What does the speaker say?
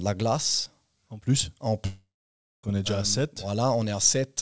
de la glace. En plus En on est déjà à 7. Euh, voilà, on est à 7